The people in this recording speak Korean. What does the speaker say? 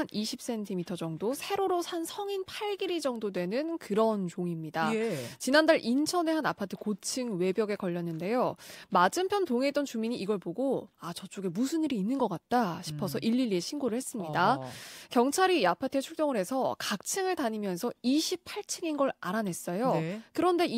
한 20cm 정도, 세로로 산 성인 팔 길이 정도 되는 그런 종입니다. 예. 지난달 인천의 한 아파트 고층 외벽에 걸렸는데요. 맞은편 동에 있던 주민이 이걸 보고 아 저쪽에 무슨 일이 있는 것 같다 싶어서 음. 112에 신고를 했습니다. 어. 경찰이 이 아파트에 출동을 해서 각층 3층을 다니면서 28층인 걸 알아냈어요. 네. 그런데 이